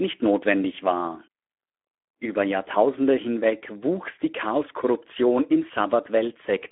nicht notwendig war. Über Jahrtausende hinweg wuchs die Chaoskorruption im Sabbatweltsektor